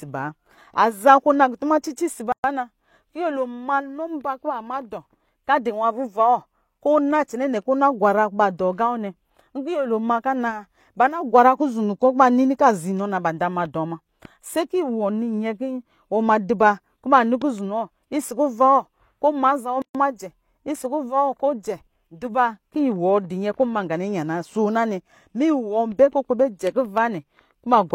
sibaa aja ziba nka za kɔ na kutuma cici sibana kiyolo ma nɔmba ki bama dɔ ka di nwa vivao kɔ na cɛnɛ nɛ kɔ na gwara ki ba dɔ gawɔ nɛ kiyolo ma kana ba na gwarara kuzunu kɔ ku ba nini ka ziinɔ na ba za madɔ ma, sekiwɔ nyeki ɔma di ba kiba ni kuzunu wɔ isi kuvawɔ kɔ maza wɔ ma jɛ isi kuvao kɔjɛ di baki wɔɔ di nyɛkɔ ma ganɛ di ba sona, miwɔ bɛ kɔ bɛ jɛ kuva bɛ kuba